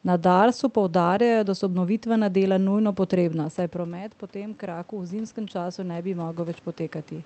Na Darsu poudarjajo, da so obnovitvena dela nujno potrebna, saj promet po tem kraku v zimskem času ne bi mogel več potekati.